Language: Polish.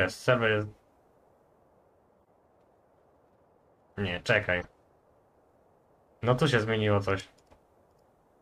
jest, serwer jest... Nie, czekaj. No tu się zmieniło coś.